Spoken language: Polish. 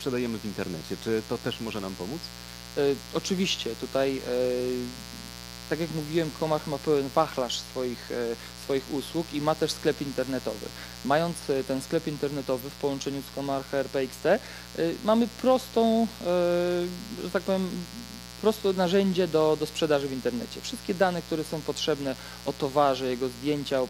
sprzedajemy w internecie? Czy to też może nam pomóc? E, oczywiście, tutaj e, tak jak mówiłem, Komarch ma pełen wachlarz swoich, e, swoich usług i ma też sklep internetowy. Mając e, ten sklep internetowy w połączeniu z Komarch RPXT, e, mamy prostą, że tak powiem, proste narzędzie do, do sprzedaży w internecie. Wszystkie dane, które są potrzebne o towarze, jego zdjęcia,